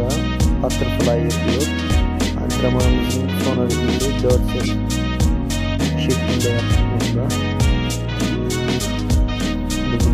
butterfly yapıyor. Antrenmanımızın son hareketi 4 set şeklinde yaptık burada. Bu